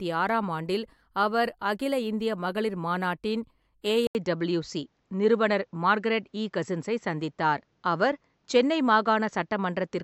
ஆறாம் ஆண்டில், அவர் அகில இந்திய மகளிர் மாநாட்டின் (ஏஐடபிள்யூசி) நிறுவனர் மார்கரெட் இ. கசின்ஸை சந்தித்தார், அவர் சென்னை மாகாண சட்டமன்றத்திற்கு